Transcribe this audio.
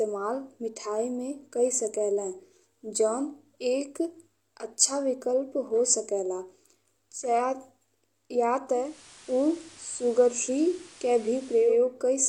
इस्तेमाल मिठाई में कई सकेले जौन एक अच्छा विकल्प हो सकेला। या ते ऊ शुगरफ्री के भी प्रयोग कई